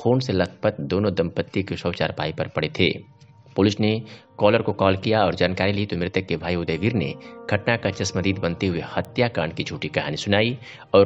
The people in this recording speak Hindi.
खून से लथपथ दोनों दंपत्ति के शौचार पाई पर पड़े थे पुलिस ने कॉलर को कॉल किया और जानकारी ली तो मृतक के भाई उदयवीर ने घटना का चश्मदीद बनते हुए हत्याकांड की झूठी कहानी सुनाई और